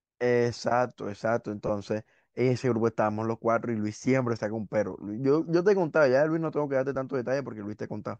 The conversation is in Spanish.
Exacto, exacto. Entonces, en ese grupo estábamos los cuatro y Luis siempre está con perro. Lu- Yo, yo te contaba, ya de Luis no tengo que darte tanto detalle porque Luis te contaba.